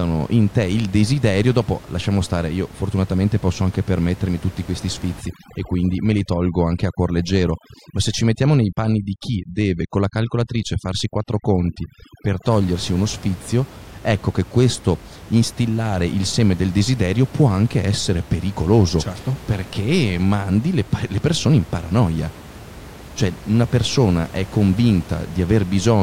in te il desiderio, dopo lasciamo stare, io fortunatamente posso anche permettermi tutti questi sfizi e quindi me li tolgo anche a cuor leggero, ma se ci mettiamo nei panni di chi deve con la calcolatrice farsi quattro conti per togliersi uno sfizio, ecco che questo instillare il seme del desiderio può anche essere pericoloso, certo. perché mandi le, le persone in paranoia. Cioè una persona è convinta di aver bisogno